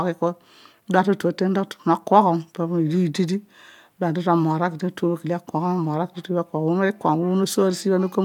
kua, no kughom, ipa pi bho ididi no ihughon nokughom ami ede toki totu obho kele okughon ede amem